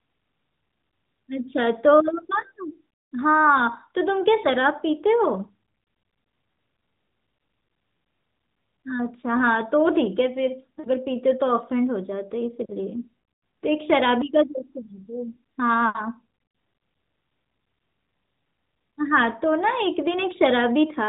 अच्छा तो हाँ तो तुम क्या शराब पीते हो अच्छा हाँ तो ठीक है फिर अगर पीते तो ऑफेंड हो जाते इसलिए तो एक शराबी का जोक सुनाती हूँ हाँ हाँ तो ना एक दिन एक शराबी था